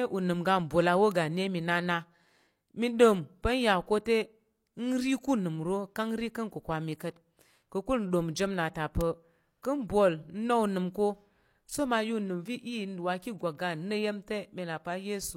unəm ga bol a wo ga iya̱ mi nana mi ɗom po nya ko te nri ka̱ nəm ro kang nri ka̱ kwakwa mi ka̱t ka̱kul n nji na ta pa kan bol na onim ko so ma ya unimve i uwa ki gwak ga ni iyen te mi la pa a yesu